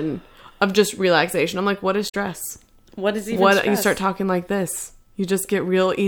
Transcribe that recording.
of just relaxation. I'm like, what is stress? What is even what stress? you start talking like this? You just get real